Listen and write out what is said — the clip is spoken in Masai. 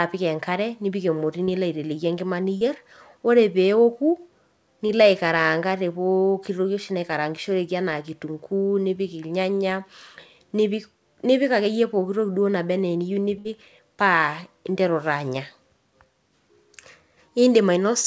apik enkare nipik emoti niloaiteleki enkima niyierr ore peeoku niloaikaraanga te pookitoki oshi naikarangishoreki anaa  kitunguu nipik ilnyanya nipik, nipik akeyie pooki toki duo naba anaaeniyiu nipik paa [aa] interu taa anya. Iindim ainosa,